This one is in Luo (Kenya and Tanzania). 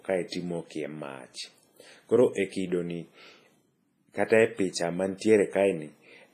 kaetimoke mach. Koro e kidoni kata e picha mantiere kae ni